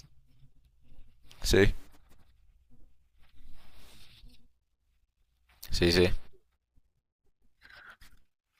Sí, sí, sí,